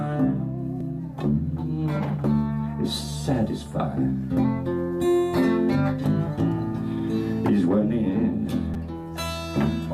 time is satisfied Is when it's